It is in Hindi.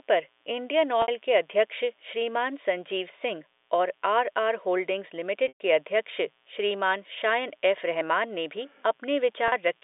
पर इंडियन ऑयल के अध्यक्ष श्रीमान संजीव सिंह और आरआर होल्डिंग्स लिमिटेड के अध्यक्ष श्रीमान शायन एफ. रहमान ने भी अपने विचार